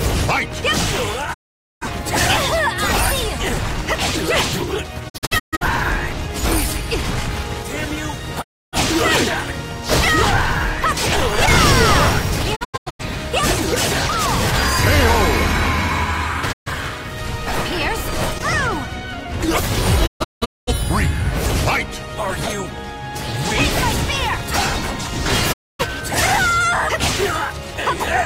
Pierce through! Battle three. Fight! Are you weak? Take my